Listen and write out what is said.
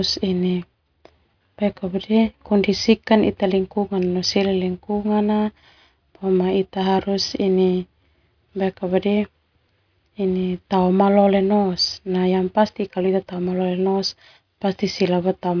kondisikan ita lingkungan no sila boema ita harus ini tao